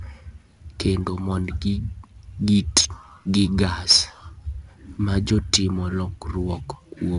kendo mondo giti gi gas, ma jotim lokruok kuom